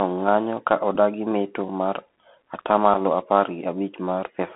ng'anyo ka odagi meto mar ata malo apar gi abich mar pesa